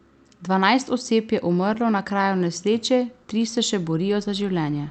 Dvanajst oseb je umrlo na kraju nesreče, tri se še borijo za življenje.